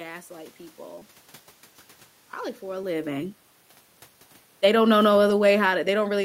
gaslight people, probably for a living. They don't know no other way how to, they don't really